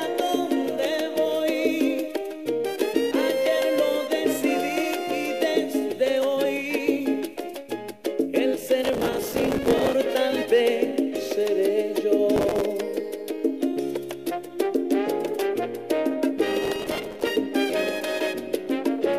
ser más